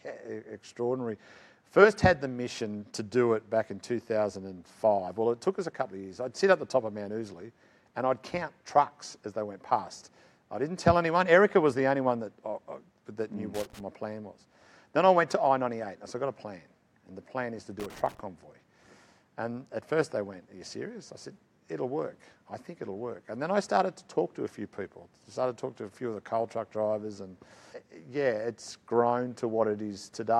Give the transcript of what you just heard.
extraordinary. First had the mission to do it back in 2005. Well, it took us a couple of years. I'd sit at the top of Mount Ousley and I'd count trucks as they went past. I didn't tell anyone. Erica was the only one that, uh, uh that knew mm. what my plan was. Then I went to I-98 and so I got a plan. And the plan is to do a truck convoy. And at first they went, are you serious? I said, it'll work. I think it'll work. And then I started to talk to a few people. I started to talk to a few of the coal truck drivers and yeah, it's grown to what it is today.